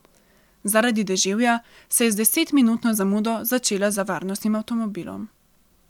Zaradi deževja se je z desetminutno zamudo začela za varnostnim avtomobilom.